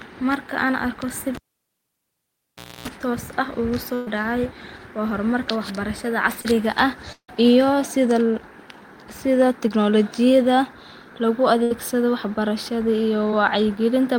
Marka an argo sawirkan toos aah ugu sodacay waa hormarka waxa barshada casriga aah iyo sidha technology yada looga adhegsadho wax barshada iyo waacya galiinta